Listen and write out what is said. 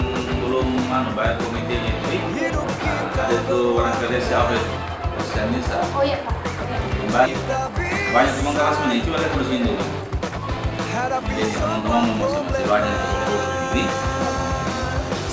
belum mana bayar komite itu nah, ada tuh orang kerja siapa itu siapa oh iya pak bayar banyak teman kelas menjadi coba lihat terus ini dulu jadi teman-teman masih masih banyak ini